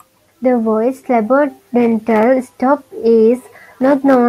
The voiced labiodental stop is not known